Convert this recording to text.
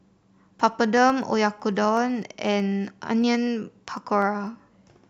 Papadum Oyakodon and Onion Pakora